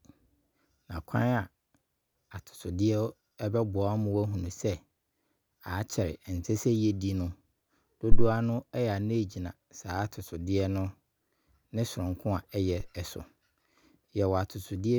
ɔkwan a atosodeɛ bɛboa ama wɔahunu sɛ akyɛre na ɛnsɛ sɛ yɛdi no, dodoɔ no a ɛyɛ a na ɛgyina saa atosodeɛ no ne sononko a ɛyɛ so. Yɛwɔ atosodeɛ